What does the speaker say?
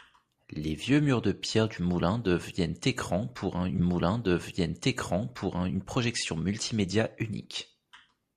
Les vieux murs de pierre du moulin deviennent écran pour une projection multimédia unique.